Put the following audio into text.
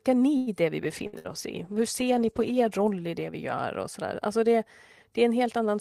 ni det vi befinner oss i? Hur ser ni på er roll i det vi gör? Och så där. Alltså det, det är en helt annan